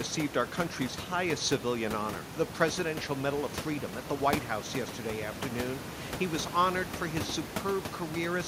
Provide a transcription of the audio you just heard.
received our country's highest civilian honor, the Presidential Medal of Freedom, at the White House yesterday afternoon. He was honored for his superb career as